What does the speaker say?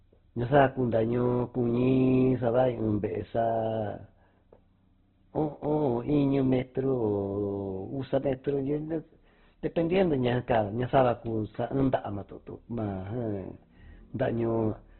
ñuú kuñi sabay ee bee saaho o yñu metro o usa metro dependiendo ñasaba cubi saa ehe dar maa daa ñoo yucua